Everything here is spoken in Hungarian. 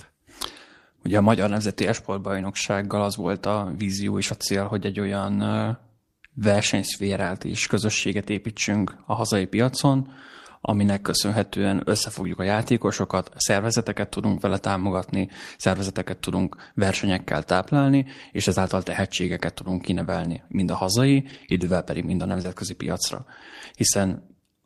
Ugye a Magyar Nemzeti Esportbajnoksággal az volt a vízió és a cél, hogy egy olyan versenyszférát és közösséget építsünk a hazai piacon, aminek köszönhetően összefogjuk a játékosokat, szervezeteket tudunk vele támogatni, szervezeteket tudunk versenyekkel táplálni, és ezáltal tehetségeket tudunk kinevelni, mind a hazai, idővel pedig mind a nemzetközi piacra. Hiszen